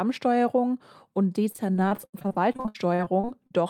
Programmsteuerung und Dezernats- und Verwaltungssteuerung doch